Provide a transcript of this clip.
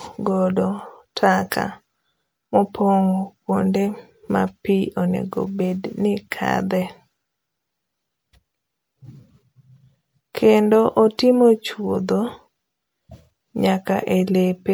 godo taka mopong' kuonde ma pi onego bed ni kadhe. Kendo otimo chuodho nyaka e lepe.